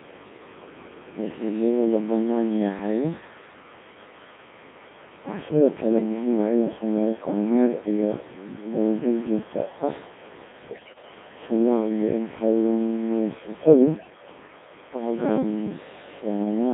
iyo xilliyada la bannaan yahay. Waxaa sidoo kale muhiim ah in la sameeyo kormeer iyo dabagal joogto ah si loo hubiyo in kalluumeysatadu u hoggaansamaan